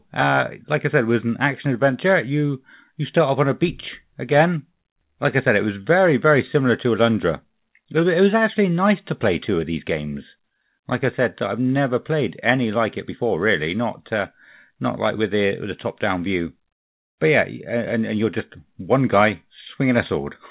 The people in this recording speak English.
Uh, like I said, it was an action adventure. You you start off on a beach again. Like I said, it was very very similar to Alundra. It was actually nice to play two of these games. Like I said, I've never played any like it before. Really, not uh, not like with the with the top down view. But yeah, and, and you're just one guy swinging a sword.